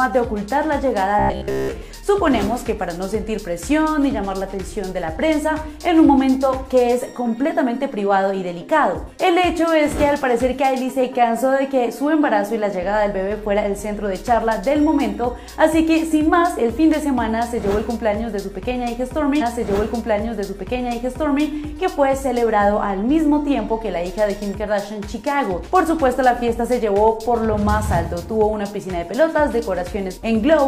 de ocultar la llegada del bebé. Suponemos que para no sentir presión ni llamar la atención de la prensa en un momento que es completamente privado y delicado. El hecho es que al parecer Kylie se cansó de que su embarazo y la llegada del bebé fuera el centro de charla del momento, así que sin más, el fin de semana se llevó el cumpleaños de su pequeña hija Stormy, que fue celebrado al mismo tiempo que la hija de Kim Kardashian Chicago. Por supuesto, la fiesta se llevó por lo más alto. Tuvo una piscina de pelotas, decoraciones en globo